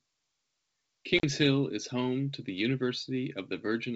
Kingshill is home to the University of the Virgin